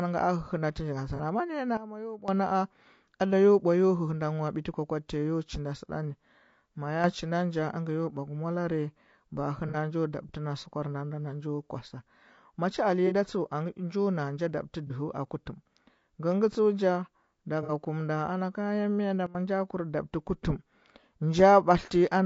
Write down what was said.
inda a tsɚu da wa amma way a na. a ma ya bwa na. a ada yo bwa yo hehɚ nda ngɚ wa ɓiti kaka ɗu tamyi yo chi ɚnda sɚ nda ma ya chi nda ngɚ nja ingɚ yo bwa gu molare baa hɚ nda njo dabtɚ ma sukwar kɚr baa kusa ma cha aley da tsu njo nga dɚhɚ aku tem nge ngɚ tsɚu nja daga kum nda ana kayan miya nda ma nja kur dabtɚ ku lɚm nja batliti nyi ana